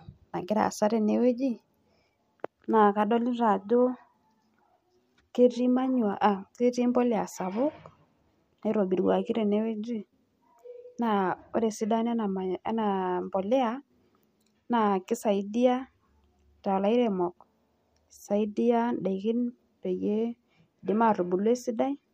nagira aasa tenewueji naa kadolita ajo ketii manure aa mbolea sapuk naitobirwaki tenewueji naa ore esidano ena mbolea naa keisidaia toolairemok, i saidia ndaiki peyie etumoki atubulu esidai